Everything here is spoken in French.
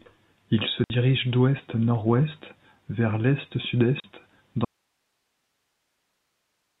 Il se dirige d'ouest-nord-ouest vers l'est-sud-est, dans